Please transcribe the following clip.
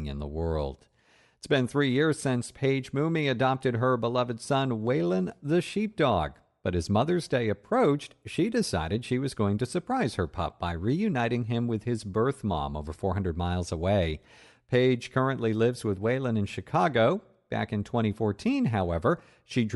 in the world. It's been three years since Paige Moomy adopted her beloved son, Waylon the Sheepdog. But as Mother's Day approached, she decided she was going to surprise her pup by reuniting him with his birth mom over 400 miles away. Paige currently lives with Waylon in Chicago. Back in 2014, however, she